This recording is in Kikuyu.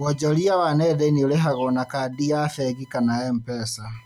Wonjoria wa nenda-inĩ ũrihagwo na kandi ya bengi kana MPESA